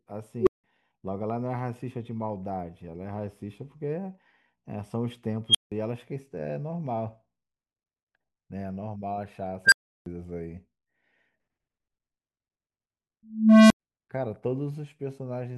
assim. Logo ela não é racista de maldade. Ela é racista porque é, são os tempos ali, ela acha que isso é normal. né? É normal achar essas coisas aí. Cara, todos os personagens